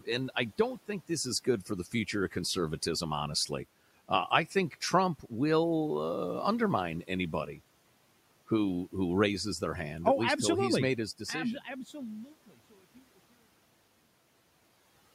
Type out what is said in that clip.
And I don't think this is good for the future of conservatism. Honestly, uh, I think Trump will uh, undermine anybody who who raises their hand. Oh, absolutely. he's made his decision. Ab- absolutely. So if you if you're if you're Marco Rubio and you announce